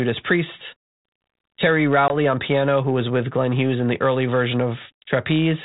Judas Priest. Terry Rowley on piano, who was with Glenn Hughes in the early version of Trapeze.